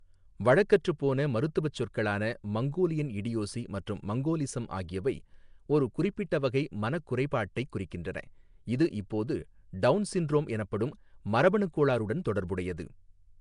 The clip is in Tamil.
வழக்கற்றுப் போன மருத்துவச் சொற்களான மங்கோலியன் இடியோசி மற்றும் மங்கோலிசம் ஆகியவை ஒரு குறிப்பிட்ட வகை மனக் குறைபாட்டைக் குறிக்கின்றன, இது இப்போது டவுன் சிண்ட்ரோம் எனப்படும் மரபணுக் கோளாறுடன் தொடர்புடையது.